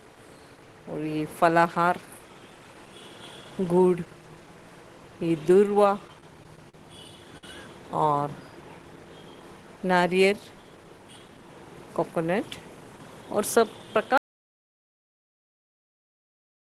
और ये फलाहार गुड़ ये दुर्वा और नारियल कोकोनट और सब प्रकार